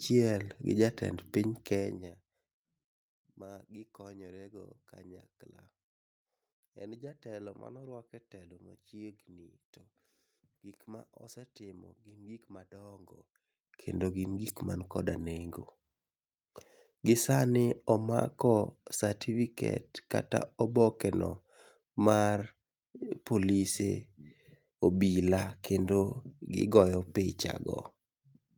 achiel gi jatend piny kenya ma gi konyore go kanyakla en jatelo ma ne orwak e telo ma chiegnni to gik ma osetimo gin gik madongo kendo gin gik ma ni koda nengo, gi sani omako certificate kata oboke no mar polise obila kendo gi goyo picha go